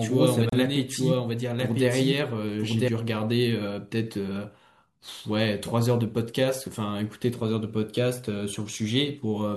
gros, ça m'a donné, tu vois, on va l'appétit pour derrière, euh, j'ai dû regarder euh, peut-être euh, pff, ouais, trois heures de podcast, enfin écouter trois heures de podcast euh, sur le sujet pour euh,